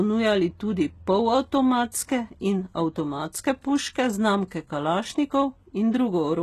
ponujali tudi polavtomatske in avtomatske puške znamke kalašnikov in drugo